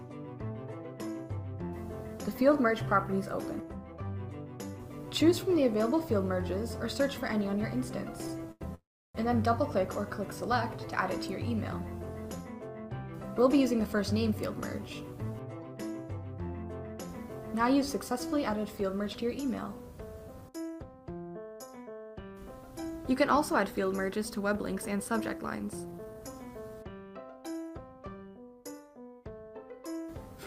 The field merge properties open. Choose from the available field merges or search for any on your instance, and then double click or click select to add it to your email. We'll be using the first name field merge. Now you've successfully added field merge to your email. You can also add field merges to web links and subject lines. For